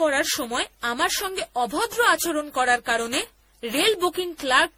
করার সময় আমার সঙ্গে অভদ্র আচরণ করার কারণে রেল বুকিং ক্লার্কটির